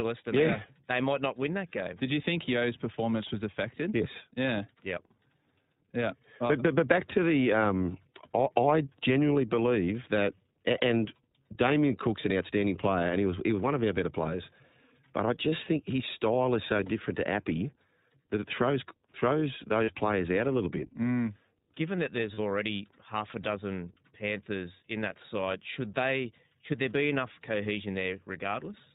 medalist, and yeah. they, they might not win that game. Did you think Yeo's performance was affected? Yes. Yeah. Yep. Yeah. Uh, but, but, but back to the, um, I, I genuinely believe that, and Damien Cook's an outstanding player, and he was he was one of our better players. But I just think his style is so different to Api that it throws throws those players out a little bit. Mm. Given that there's already half a dozen Panthers in that side, should they should there be enough cohesion there regardless?